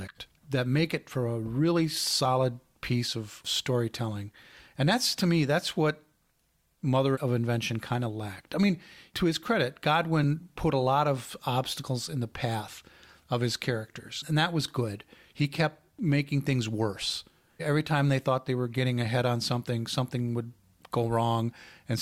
that make it for a really solid piece of storytelling. And that's to me, that's what mother of invention kind of lacked. I mean, to his credit, Godwin put a lot of obstacles in the path of his characters, and that was good. He kept making things worse. Every time they thought they were getting ahead on something, something would go wrong, and